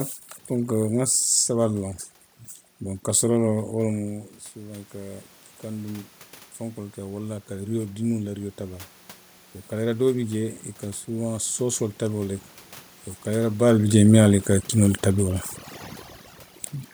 fonkoo, nŋa saba le loŋ, boŋ kasilooroo wo loŋ, suuwaŋ i ka jii kandi fenkoolu ke, walla ka ruyoo, dindiŋolu la la ruyoo tabi a la. Iyoo. kaleera doo bi jee, i ka suuwaŋ soosoolu tabi wo le la. iyoo, kaleera baalu bi jee minnu ye a loŋ a ka kinoo le tabi wo la